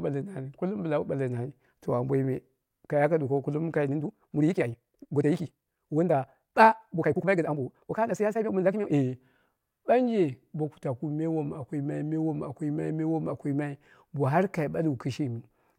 ɓale nani kullum bɨla wu ɓale nani. To amboime kullum ka ɗuko kai nindu, muru yiki ai, goto yiki, wanda ɓaa bokai kukumai gɨn ambo woi ka ala siyasai me mɨn lakii meu ɓanje boku taku me wom aku yimai, me wom aku yimai bo har kai ɓalwu kɨshimi